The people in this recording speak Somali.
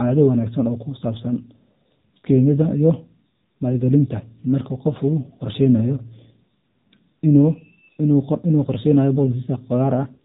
caado wanaagsan oo ku saabsan kaydinta iyo maalgelinta. Marka qofka uu qorsheeyo in boqolkiiba gaar ah uu bishiiba